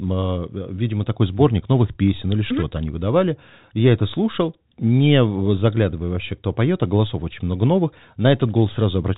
э, видимо, такой сборник новых песен или что-то mm-hmm. они выдавали. Я это слушал, не заглядывая вообще, кто поет, а голосов очень много новых. На этот голос сразу обратил